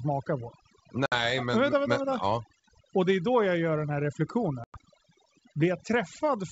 smaka på? Nej, men... men vänta, vänta, men, vänta. Ja. Och det är då jag gör den här reflektionen. Blir jag träffad